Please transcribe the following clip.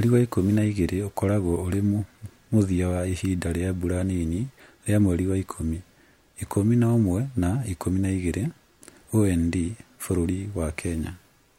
wa Ikumi na igĩrĩ ũkoragwo ũrĩ mũthia wa ihinda rĩa mbura nini rĩa mweri wa ikumi, ikumi na ũmwe na Ikumi na igĩrĩ (OND)bũrũri wa Kenya.